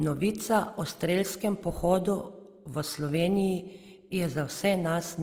Novica o strelskem pohodu v Sloveniji je za vse nas